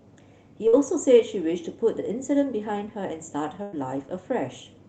he also said she wished to put incident behind her and start her life afresh